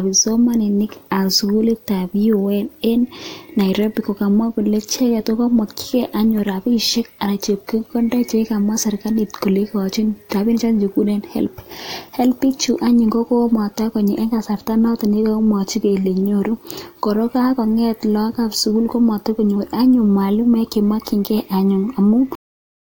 kipsomaninik chebo sugul nebo barak university of Nairobi kokamwa kole icheket kokanyor chike anyun rabisiek anan chebkondok chekamwa serkalit kole igochin rabinik chekikuren higher education loans board higher education loans board ih kokomatokoit en kasarta noton ne nyalunot nekikakimwachi kele nyoru kora ih kogakonget lakok kab sugul komatokonyor anyuun mwalimuek chemakienge amuun